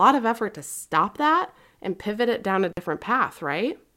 lot of effort to stop that and pivot it down a different path, right?